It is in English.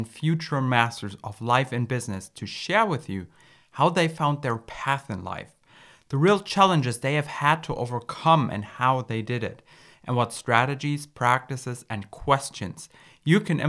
future masters of life and business to share with you how they found their path in life, the real challenges they have had to overcome, and how they did it, and what strategies, practices, and questions you can